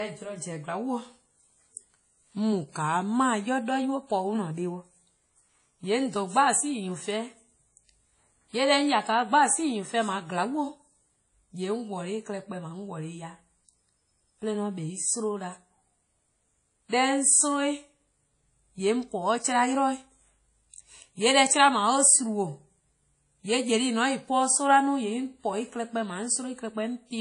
Deh zorn zen-a zorn bo 'on mu 'de 'mae' 'worn 'de :dha nynuu:-a po-dih :an-a' deh+ di, :yee' 'on dhen :bhasi' wlon+ 'weh, yee' deh 'on :ya-a 'de :dhasi' wlon" :dao' glaa'on, :yee' 'on worlor: en klehkpeh :dao' 'on worlor-ih dih, 'de jorwor: 'an kpa 'o en-' 'slen 'da, deh 'on 'slen-a, :yee' 'on po 'de chlan 'yli 'weh, :yee' deh 'chlan :dao' or suma'-' :yee' :beh-dih :dao' en po-dih-a soma 'no :yee' 'on po 'de en klehkpeh, 'on slen en klehkpeh 'on po-ih